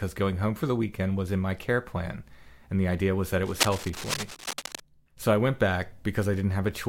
going home for the weekend was in my care plan, and the idea was that it was healthy for me. So I went back because I didn't have a